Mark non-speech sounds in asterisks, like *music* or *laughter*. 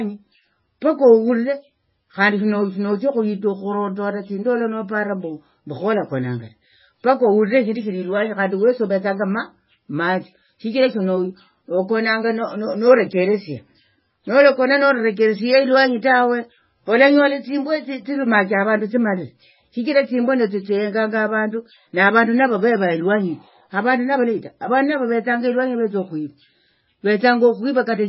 paka ohulire khandi shino shinotsie okhuhitokhorora tsindolo nopara mbu kholakonanga ta paka ohulire eshindu shili ilwanyi khandi wesi ovetsanga macho shichira okonanga *hesitation* norecheresia nolakona norecheresia ilwanyi tawe olanyola tsimbwa tsilumache avandu tsimalire shichira tsimbwa natsio tsihenganga avandu navandu navo veva ilwanyi avandu navalahi ta avandu navo vetsanga ilwanyi vetsa okhwiva. vetsanga okhwiva kata